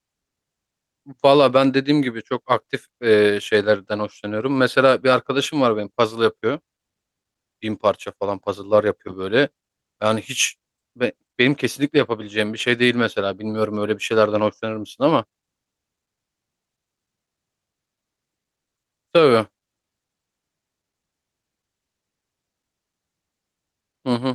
Valla ben dediğim gibi çok aktif e, şeylerden hoşlanıyorum. Mesela bir arkadaşım var benim puzzle yapıyor. Bin parça falan puzzle'lar yapıyor böyle. Yani hiç be- benim kesinlikle yapabileceğim bir şey değil mesela. Bilmiyorum öyle bir şeylerden hoşlanır mısın ama. Tabii. Hı hı